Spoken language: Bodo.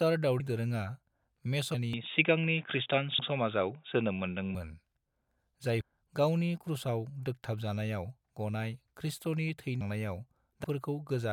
दावदैनि दोरोङा मेस'पटामियानि सिगांनि ख्रीष्टान सुबुंसमाजाव जोनोम मोन्दोंमोन, जायफोरा गावनि क्रुसाव दोग्थाबजानायाव गनाय ख्रीष्टनि थैनि गोसोखांनायाव दावदैफोरखौ गोजा